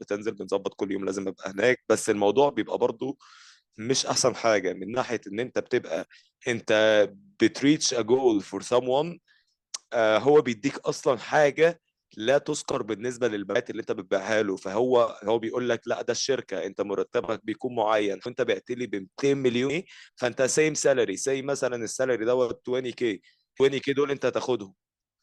بتنزل بنظبط كل يوم لازم ابقى هناك بس الموضوع بيبقى برضو مش احسن حاجه من ناحيه ان انت بتبقى انت بتريتش ا جول فور سام ون هو بيديك اصلا حاجه لا تذكر بالنسبه للمبيعات اللي انت بتبيعها له فهو هو بيقول لك لا ده الشركه انت مرتبك بيكون معين انت بعت لي ب 200 مليون جنيه فانت سيم سالري سي مثلا السالري دوت 20 كي 20 كي دول انت هتاخدهم